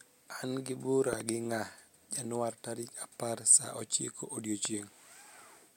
an gi bura gi nga' januar tarik apar saa ochiko odiechieng